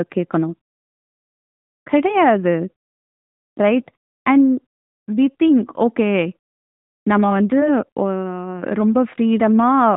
கேட்கணும் கிடையாது right and we think okay நம்ம வந்து ரொம்ப ஃப்ரீடமாக